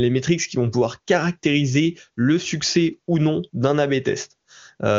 les métriques qui vont pouvoir caractériser le succès ou non d'un a test. Euh,